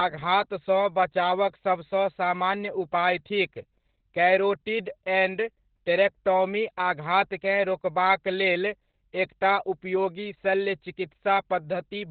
आघातसँ बचावक सभसँ सामान्य उपाय थिक, कैरोटिड एण्ड टेरेक्टॉमी आघातकेँ रोकबाकलेल एकटा उपयोगी शल्य चिकित्सा पद्धति